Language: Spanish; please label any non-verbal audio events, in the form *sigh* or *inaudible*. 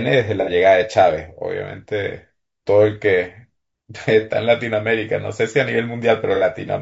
desde la llegada de Chávez. Obviamente, todo el que *laughs* está en Latinoamérica, no sé si a nivel mundial, pero Latinoamérica